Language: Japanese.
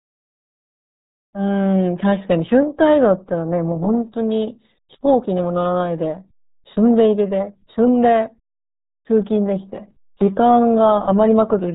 うん、確かに瞬間移動だったらね、もう本当に飛行機にも乗らないで、旬で行けて、旬で通勤できて、時間が余りまくっており